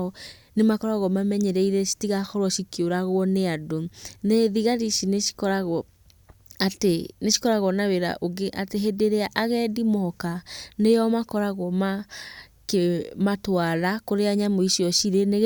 nĩmakoragwo mamenyereire citigakorwo cikĩũragwo nĩ andũ. Thigari ici nĩcikoragwo atĩ nĩcikoragwo na wĩra ũngĩ, atĩ hĩndĩ ĩrĩa agendi moka, nĩo makoragwo makĩmatwara kũrĩa nyamũ icio cirĩ,